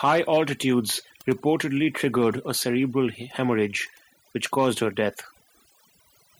high altitudes reportedly triggered a cerebral hemorrhage, which caused her death.